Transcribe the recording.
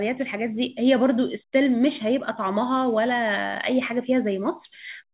والحاجات دي هي برضو استيل مش هيبقى طعمها ولا اي حاجه فيها زي مصر